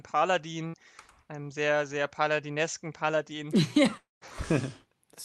Paladin, einem sehr, sehr paladinesken Paladin. Ja, das